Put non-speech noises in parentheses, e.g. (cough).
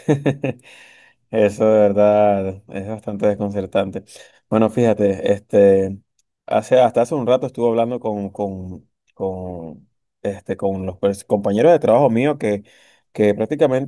(laughs) Eso de verdad es bastante desconcertante. Bueno, fíjate, este, hace, hasta hace un rato estuve hablando con, con, con, este, con los pers- compañeros de trabajo mío que, que prácticamente